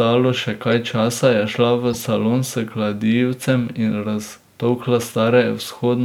ostalo še kaj časa, je šla v salon s kladivcem in raztolkla stare